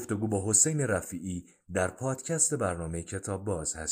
گفتگو با حسین رفیعی در پادکست برنامه کتاب باز